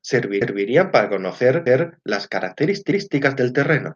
servirían para conocer las características del terreno.